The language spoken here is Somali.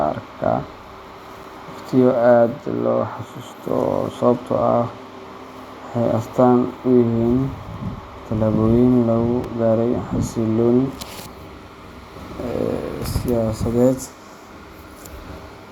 arkaa waqtiyo aad loo xasuusto sababtoo ah waxay astaan u yihiin tallaabooyin lagu gaaray xasilooni siyaasadeed